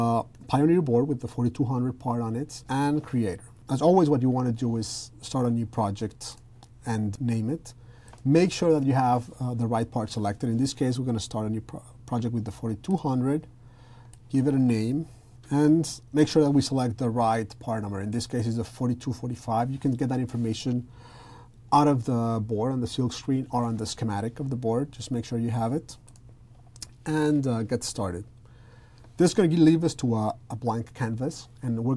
Pioneer board with the 4200 part on it and Creator. As always, what you want to do is start a new project and name it. Make sure that you have uh, the right part selected. In this case, we're going to start a new project project with the 4200, give it a name, and make sure that we select the right part number. In this case, it's a 4245. You can get that information out of the board on the silk screen or on the schematic of the board. Just make sure you have it and uh, get started. This is going to leave us to a, a blank canvas, and we're